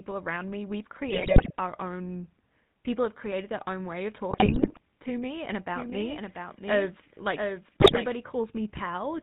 people around me we've created our own people have created their own way of talking to me and about me of like everybody calls me pal